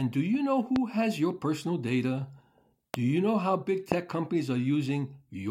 and do you know who has your personal data? Do you know how big tech companies are using your